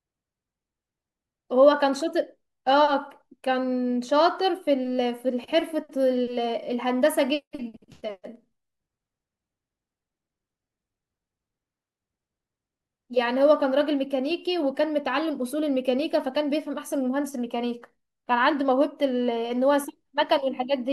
هو كان شاطر اه كان شاطر في ال... في حرفة ال- الهندسة جدا يعني هو كان راجل ميكانيكي وكان متعلم أصول الميكانيكا فكان بيفهم أحسن من مهندس الميكانيكا كان عنده موهبة ال... ان هو يصنع مكن والحاجات دي